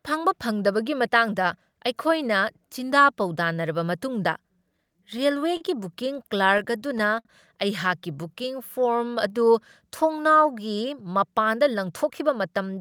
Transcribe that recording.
ꯐꯪꯕ ꯐꯪꯗꯕꯒꯤ ꯃꯇꯥꯡꯗ ꯑꯩꯈꯣꯏꯅ ꯆꯤꯟꯗꯥ ꯄꯥꯎꯗꯥꯅꯔꯕ ꯃꯇꯨꯡꯗ ꯔꯦꯜꯋꯦꯒꯤ ꯕꯨꯀꯤꯡ ꯀ꯭ꯂꯥꯔꯛ ꯑꯗꯨꯅ ꯑꯩꯍꯥꯛꯀꯤ ꯕꯨꯀꯤꯡ ꯐꯣꯔ꯭ꯝ ꯑꯗꯨ ꯊꯣꯡꯅꯥꯎꯒꯤ ꯃꯄꯥꯟꯗ ꯂꯪꯊꯣꯛꯈꯤꯕ ꯃꯇꯝꯗ